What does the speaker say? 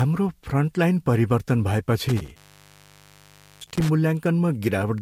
हाम्रो फ्रन्टलाइन परिवर्तन भएपछि मूल्याङ्कनमा गिरावट